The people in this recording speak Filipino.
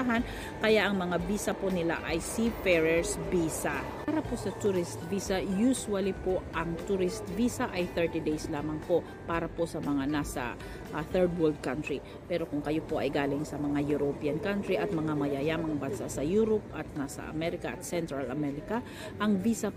kaya ang mga visa po nila ay seafarer's visa. Para po sa tourist visa, usually po ang tourist visa ay 30 days lamang po para po sa mga nasa uh, third world country. Pero kung kayo po ay galing sa mga European country at mga mayayamang bansa sa Europe at nasa America at Central America, ang visa